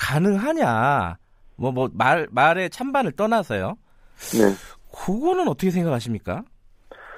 가능하냐? 뭐 뭐 말 말의 찬반을 떠나서요. 네. 그거는 어떻게 생각하십니까?